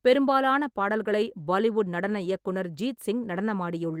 பெரும்பாலான பாடல்களை பாலிவுட் நடன இயக்குனர் ஜீத் சிங் நடனமாடியுள்ளார்.